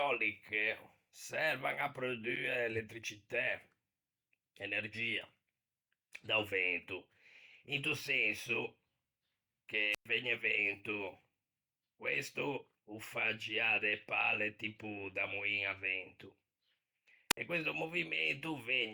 eòliche servan à produe elettricitæ, energia, da-o vento, into senso che vëgne vento, questo o fa giâ de pale tipo da moin à vento, e questo movimento o vëgne